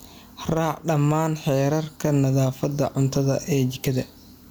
Raac dhammaan xeerarka nadaafadda cuntada ee jikada.